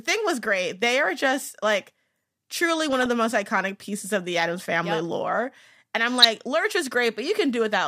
Thing was great. They are just like truly one of the most iconic pieces of the Addams family yep. lore. And I'm like, Lurch is great, but you can do without